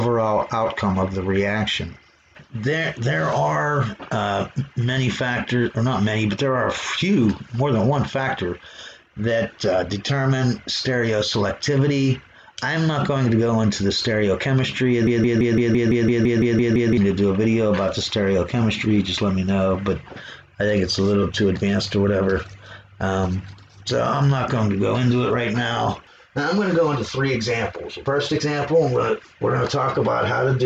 overall outcome of the reaction there there are uh, many factors, or not many, but there are a few, more than one factor that uh, determine stereo selectivity. I'm not going to go into the stereochemistry of me to do a video about the stereochemistry, just let me know. But I think it's a little too advanced or whatever. Um, so I'm not going to go into it right now. Now I'm going to go into three examples. The first example, we're going to talk about how to do